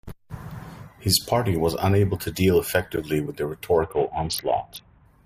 His party was unable to deal effectively with the rhetorical onslaught.